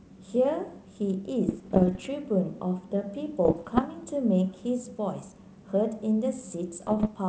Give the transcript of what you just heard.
here he is a tribune of the people coming to make his voice heard in the seats of